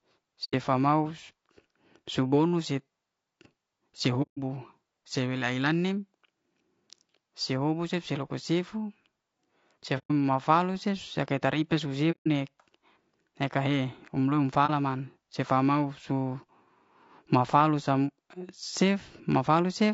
sefa mau su bonus se se houbu, sei way lay'nem se hobu se loko'sifu se he ma'falu cef se ye ka'riku su sebu ne ka he um lum'falak man sefa mau su'ma falu sam cef ma falu sef